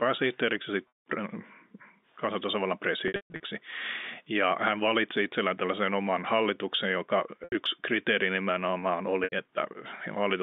pääsihteeriksi ja sitten kansantasavallan presidentiksi. Ja hän valitsi itsellään tällaisen oman hallituksen, joka yksi kriteeri nimenomaan oli, että valitut